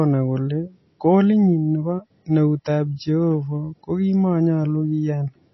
kole goolinyin nebo "neutab Jehovah" kogimonyolu kiyaan.